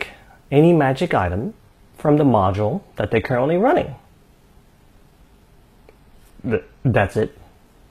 any magic item from the module that they're currently running. Th that's it.